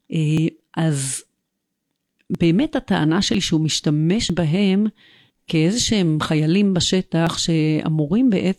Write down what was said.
אה, אז באמת הטענה שלי שהוא משתמש בהם כאיזה שהם חיילים בשטח שאמורים בעצם